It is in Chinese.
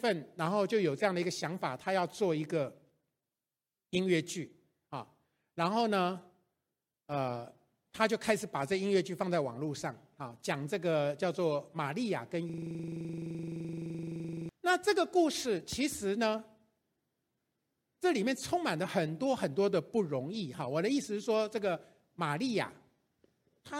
份，然后就有这样的一个想法，他要做一个音乐剧啊，然后呢，呃，他就开始把这音乐剧放在网络上啊，讲这个叫做玛利亚跟那这个故事其实呢。这里面充满了很多很多的不容易，哈！我的意思是说，这个玛利亚，她